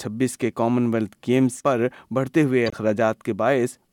چھبیس کے common wealth games پر بڑھتے ہوئے اخراجات کے باعث